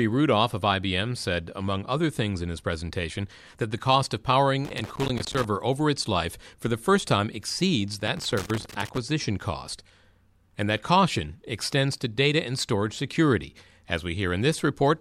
Rudolph of IBM said, among other things in his presentation, that the cost of powering and cooling a server over its life for the first time exceeds that server's acquisition cost. And that caution extends to data and storage security, as we hear in this report